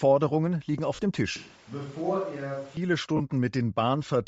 Forderungen liegen auf dem Tisch. Bevor er viele Stunden mit den Bahnvertretern